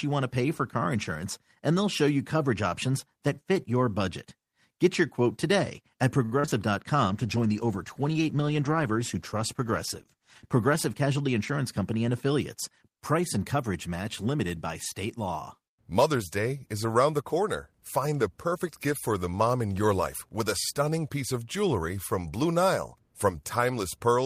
you want to pay for car insurance, and they'll show you coverage options that fit your budget. Get your quote today at progressive.com to join the over 28 million drivers who trust Progressive. Progressive Casualty Insurance Company and Affiliates. Price and coverage match limited by state law. Mother's Day is around the corner. Find the perfect gift for the mom in your life with a stunning piece of jewelry from Blue Nile. From timeless pearls